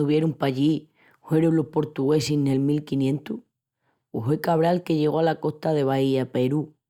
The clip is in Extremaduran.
qu'andavan pallí huerun los portuguesis nel mil quinientus? Pos hue Cabral que llegó ala costa de Bahía. Peru,